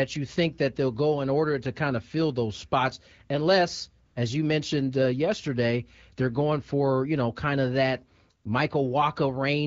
that you think that they'll go in order to kind of fill those spots, unless, as you mentioned uh, yesterday, they're going for you know kind of that Michael Wacha range